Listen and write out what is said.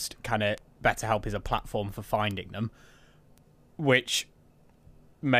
kind of BetterHelp is a platform for finding them, which